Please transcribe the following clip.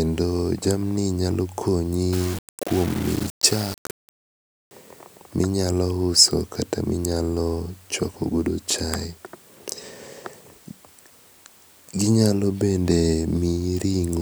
kendo jamni nyalo konyi kuom miyi chak ma inyalo uso kata minyalo chuako godo chae. Ginyalo bende miyi ring'o